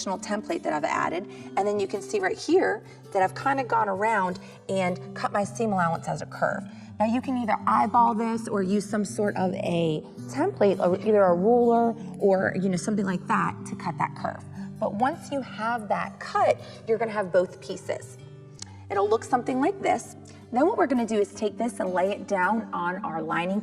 template that I've added. And then you can see right here that I've kind of gone around and cut my seam allowance as a curve. Now you can either eyeball this or use some sort of a template, either a ruler or you know something like that to cut that curve. But once you have that cut, you're gonna have both pieces. It'll look something like this. Then what we're gonna do is take this and lay it down on our lining